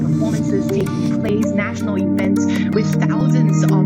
performances taking place, national events with thousands of